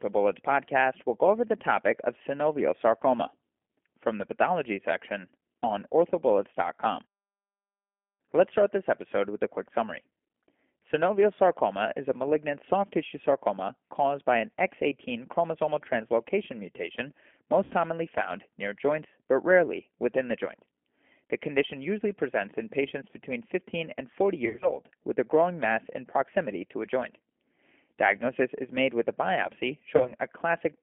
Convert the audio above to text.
OrthoBullets podcast will go over the topic of synovial sarcoma from the pathology section on orthobullets.com. Let's start this episode with a quick summary. Synovial sarcoma is a malignant soft tissue sarcoma caused by an X18 chromosomal translocation mutation, most commonly found near joints but rarely within the joint. The condition usually presents in patients between 15 and 40 years old with a growing mass in proximity to a joint. Diagnosis is made with a biopsy showing a classic